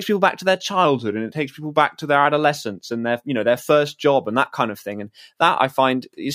people back to their childhood and it takes people back to their adolescence and their you know their first job and that kind of thing and that i find is